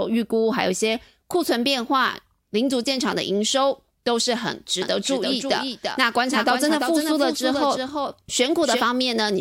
预估，还有一些库存变化、零组件厂的营收，都是很值得注意的。那观察到真的复苏了之后，选股的方面呢，你